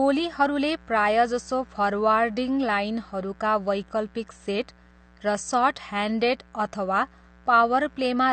टोलीहरूले प्रायजसो फर्वार्डिङ लाइनहरूका वैकल्पिक सेट र सर्टह्यान्डेड अथवा पावर प्लेमा